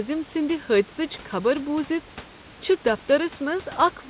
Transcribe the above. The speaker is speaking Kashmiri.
سٕنٛدحادثچ خبرٕ بوزتھ چھ دفترس منٛز اکھ